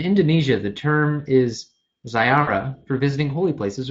Indonesia the term is "ziarah" for visiting holy places or